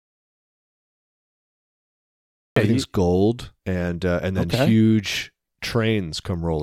everything's you, gold, and uh, and then okay. huge trains come rolling